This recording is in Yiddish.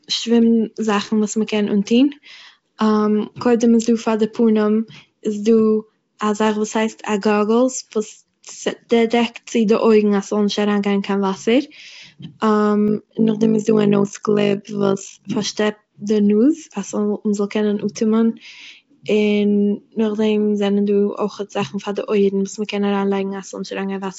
שווים זאכן וואס מ'קען אנטוהן, קודם איז דא פאר די פנים איז דא א זאך וואס הייסט א גאגעלס וואס ס'דע- דעקט צו די אויגן אז ס'זאל נישט אריינגיין קיין וואסער, נאכדעם איז דא א נאוז קליפ וואס פארשטעפט די נאז אז מ'זאל קענען אטעמען, און נאכדעם זענען דא אויך זאכן פאר די אויערן וואס מ'קען אריינלייגן אז ס'זאל נישט אריינגיין וואסער